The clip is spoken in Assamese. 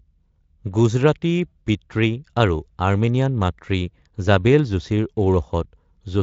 গুজৰাটী পিতৃ আৰু আৰ্মেনিয়ান মাতৃ জাবেল যোশীৰ ঔৰসত